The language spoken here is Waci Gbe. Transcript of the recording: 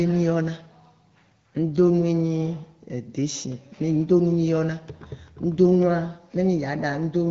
mì yɔna. Ŋdonu ye nye desi, ŋdonu ye mì yɔna, ŋdonua, ne mì dza ɖa ŋdonua,